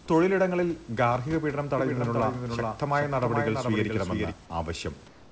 തൊഴിലിടങ്ങളിൽ ഗാർഹിക പീഡനം തടയുന്നതിനുള്ള ശക്തമായ നടപടികൾ സ്വീകരിക്കണമെന്ന് ആവശ്യം